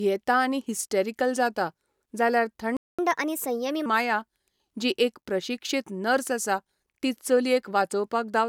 भियेता आनी हिस्टेरिकल जाता, जाल्यार थंड आनी संयमी माया, जी एक प्रशिक्षीत नर्स आसा, ती चलयेक वाचवपाक